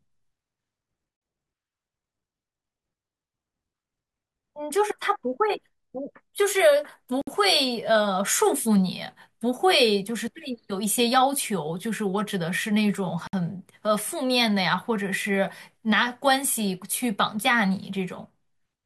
嗯，就是他不会，不就是不会呃束缚你，不会就是对你有一些要求。就是我指的是那种很呃负面的呀，或者是拿关系去绑架你这种。